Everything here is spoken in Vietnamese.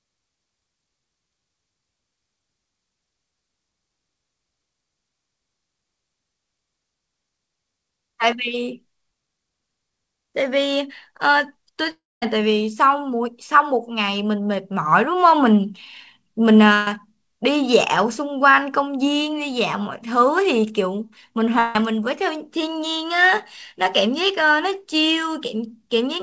tại vì, tại vì ờ, tôi tại vì sau mỗi sau một ngày mình mệt mỏi đúng không? Mình mình à, đi dạo xung quanh công viên đi dạo mọi thứ thì kiểu mình hòa mình với theo thiên nhiên á nó cảm giác ờ, nó chill cảm cảm giác